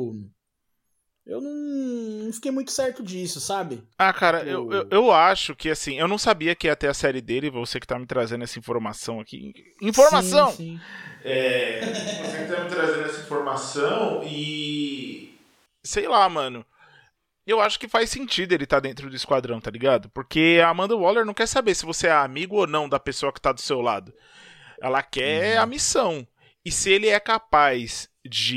Eu não, não fiquei muito certo disso, sabe? Ah, cara, tipo, eu, eu, eu, acho que assim, eu não sabia que ia ter a série dele, você que tá me trazendo essa informação aqui. Informação! Sim, sim. É, você que tá me trazendo essa informação e. Sei lá, mano eu acho que faz sentido ele estar tá dentro do esquadrão, tá ligado? Porque a Amanda Waller não quer saber se você é amigo ou não da pessoa que tá do seu lado. Ela quer uhum. a missão. E se ele é capaz de